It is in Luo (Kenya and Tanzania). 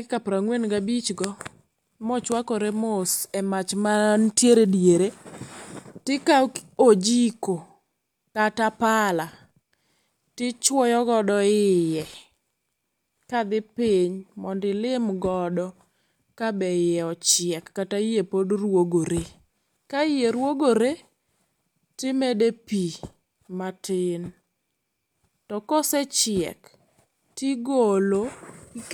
dakika prang'wen gabichgo mochuakore mos emach mantiere ediere tikawo ojiko kata pala tichuoyo godo iye kadhi piny mondo ilim god ka be iye ochiek kata iye pod ruogore ka iye ruogore timede pii matin to kosechiek ti golo